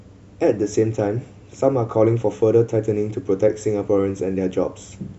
at the same time some are calling for further tightening to protect Singaporeans and their jobs